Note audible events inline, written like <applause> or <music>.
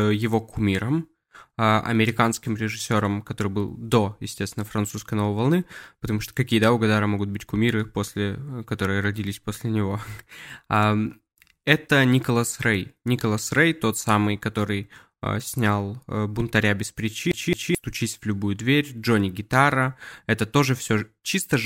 э, его кумиром, э, американским режиссером, который был до, естественно, французской новой волны, потому что какие, да, у Гадара могут быть кумиры, после, э, которые родились после него. <laughs> Эм, это Николас Рей. Николас Рей, тот самый, который а, снял э, «Бунтаря без причины», «Стучись в любую дверь», «Джонни Гитара». Это тоже все чисто